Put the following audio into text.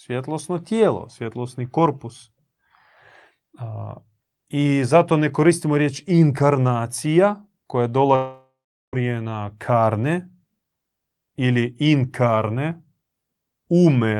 svjetlosno tijelo, svjetlosni korpus. I zato ne koristimo riječ inkarnacija, koja dolazi korijena karne ili inkarne, umeso,